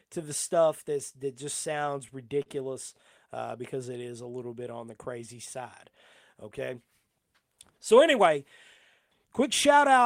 to the stuff that's, that just sounds ridiculous uh, because it is a little bit on the crazy side. Okay. So, anyway, quick shout